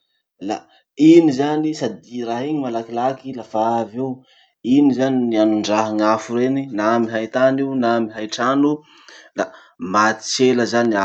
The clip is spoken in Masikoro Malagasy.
la iny zany sady raha iny malakilaky i lafa avy eo, iny zany ny anondraha gn'afo reny na amy haitany io na amy haitrano io, la maty tsela zany